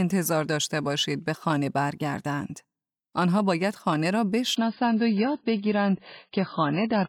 انتظار داشته باشید به خانه برگردند. آنها باید خانه را بشناسند و یاد بگیرند که خانه در